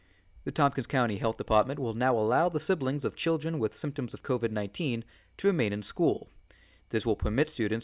The Tompkins County Health Department will now allow the siblings of children with symptoms of COVID 19 to remain in school. This will permit students